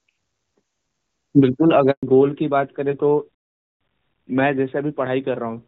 बिल्कुल अगर गोल की बात करें तो मैं जैसे अभी पढ़ाई कर रहा हूँ